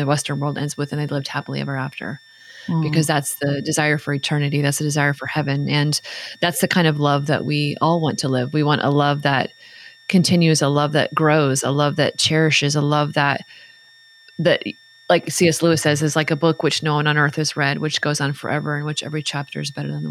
the Western world ends with "and they lived happily ever after," mm. because that's the desire for eternity. That's the desire for heaven, and that's the kind of love that we all want to live. We want a love that continues, a love that grows, a love that cherishes, a love that that like C.S. Lewis says, is like a book which no one on earth has read, which goes on forever, and which every chapter is better than the